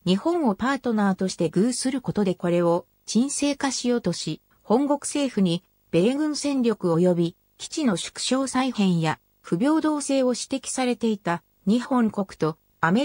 日本をパートナーとして偶することでこれを沈静化しようとし、本国政府に米軍戦力及び基地の縮小再編や不平等性を指摘されていた日本国とアメ